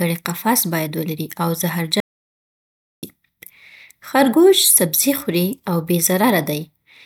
قفس باید ولري او زهرجن سي. خرګوش سبزي خوري او بې ضرره دی،